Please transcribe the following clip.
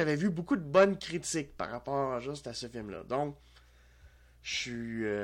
j'avais vu beaucoup de bonnes critiques par rapport juste à ce film-là. Donc je suis